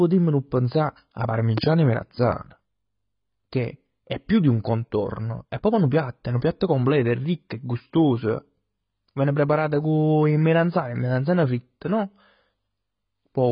putimm non pensà 'a parmigiana 'e melanzan che è più di un contorno, è proprio nu piatto, nu piatt completo. È ricco, è gustoso, ven preparato cu 'e melanzan, 'e melanzan fritt no? Poi